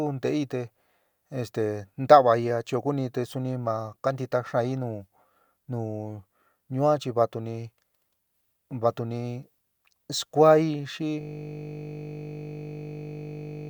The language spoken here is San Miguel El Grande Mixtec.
ntei te esté ntavai achio kuni te suni ma kantita xaán'í nu yuan chi vatu ni vatuni skuaaí xi saá